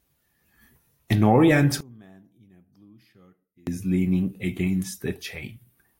An oriental man in a blue shirt is leaning against a chain.